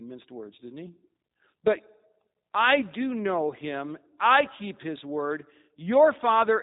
and minced words, didn't he? But I do know him, I keep his word. Your father